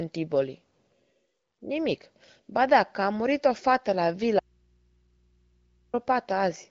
în Tivoli? Nimic. Ba da, că a murit o fată la vila îngropată azi.